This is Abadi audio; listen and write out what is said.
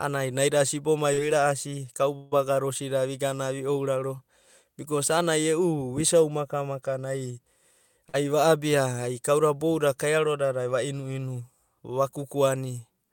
A’anana ai naida sibomai vina asi, kau babaga da asida bicos a’anana ai eu viusa da maka maka da, ai va’abia ai kauda boudadai kaiaro dadai vainu inu, vaka ku ani,